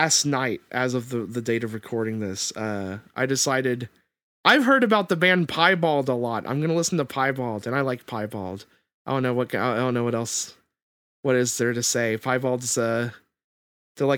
last night, as of the, the date of recording this, uh I decided I've heard about the band Piebald a lot. I'm gonna listen to Piebald, and I like Piebald. I don't know what I don't know what else what is there to say. Piebald's uh they're like